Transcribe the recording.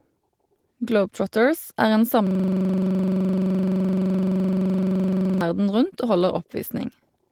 Globetrotters er en samling verden rundt og holder oppvisning.